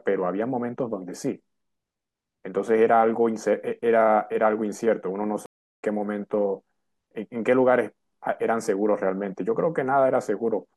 pero había momentos donde sí. Entonces era algo, ince- e, era, era algo incierto, uno no sabía qué momento, en, en qué lugares a- eran seguros realmente. Yo creo que nada era seguro